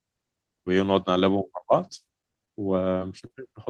وايه نقعد نقلبهم مع بعض ومش فاكر بحط